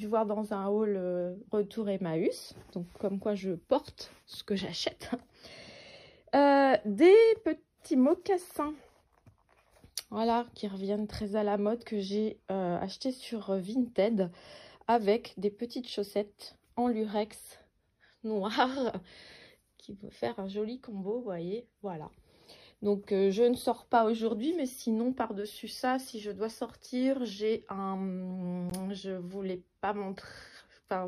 voir dans un haul euh, Retour Emmaüs. Donc comme quoi je porte ce que j'achète. Euh, des petits mocassins. Voilà, qui reviennent très à la mode, que j'ai euh, acheté sur Vinted. Avec des petites chaussettes en lurex noir. Qui peut faire un joli combo, vous voyez. Voilà. Donc euh, je ne sors pas aujourd'hui, mais sinon par-dessus ça, si je dois sortir, j'ai un... Je voulais pas montrer... Enfin,